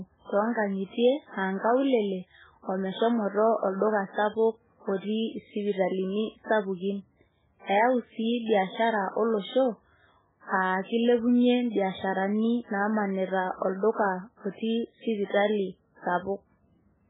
tonkang'itie ah nkaulele, omeshomoto olduka sapuk otii isipitalini sapukin. Eyao sii biashara olosho, ah kilepunye biasharani namanita olduka otii sipitali sapuk.